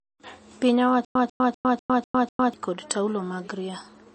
Piny owacho kod taulo mag ria